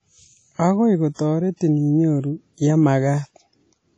Agoi kotoretin inyoru yemakat